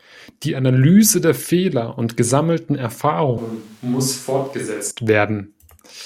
Die Analyse der Fehler und gesammelten Erfahrungen muss fortgesetzt werden.